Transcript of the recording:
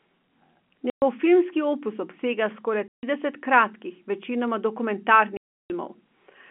Njegov filmski opus obsega skoraj trideset kratkih, večinoma dokumentarnih filmov.